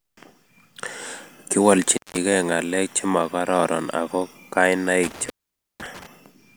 kiwolchinigei ngalek chemagororon ago kainaik